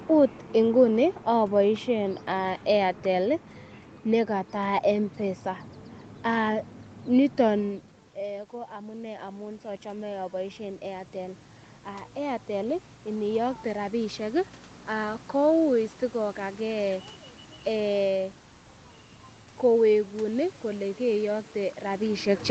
nguni aboishen Airtel nikata mpesa niton ko amune amun sachame aboishe airtel, airtel niyokte ropisiek ko ui sikokakee kowekun kole keyokte rapishe